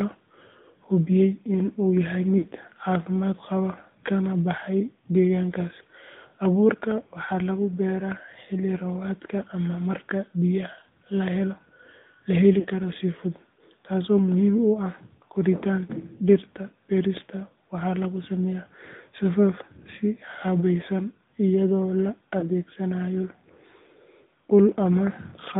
la hubiyey in uu yahay mid caafimaad qaba kana baxaya deegaankaas. Abuurka waxaa lagu beeraa xilli roobaadka ama marka biyaha la heli karo si fudud, taasoo muhiim u ah koritaanka dhirta. Beerista waxaa lagu sameeyaa safaf si habaysan iyadoo la adeegsanayo ul ama